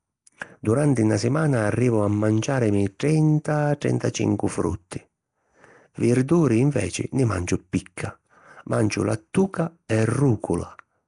Duranti na simana arrivu a manciàrimi trenta - trentacincu frutti. Virduri, inveci, nni manciu picca. Manciu lattuca e rùcula,